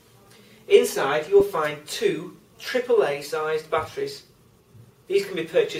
Inside you'll find two AAA sized batteries. These can be purchased